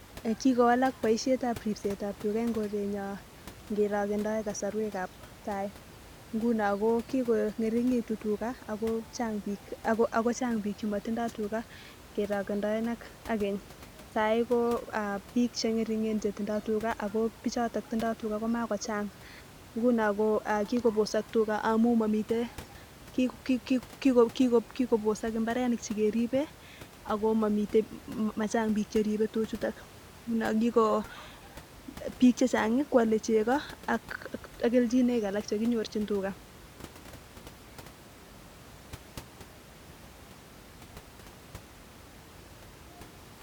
Kikowalak baishet ab ribset ab tuga en korenyon ngerokindaen kasarwek ab tai ngunon ko kikongirikitun tuga akochang bik chematindoi tuga kerokindaen ak sai ko bik chengitingen ruga ako bik choton tindoi tuga komakochang nguni kikobosak tuga amun Mami ak kobosak imbarenik chemamii keribe akomami akomachang bik Cheribe tuchuton ngunon bik chechang Kwale chego ak kelchinoik alak chekinyoru tuga